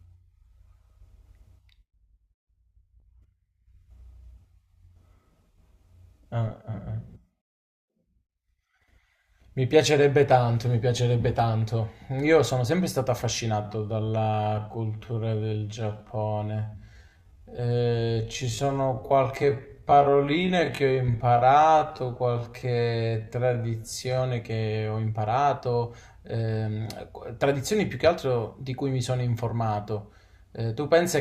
ah, ah, ah. Mi piacerebbe tanto, mi piacerebbe tanto. Io sono sempre stato affascinato dalla cultura del Giappone. Eh, ci sono qualche parolina che ho imparato, qualche tradizione che ho imparato, ehm, qu- tradizioni più che altro di cui mi sono informato. Eh, tu pensa